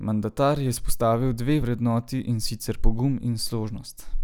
Mandatar je izpostavil dve vrednoti, in sicer pogum in složnost.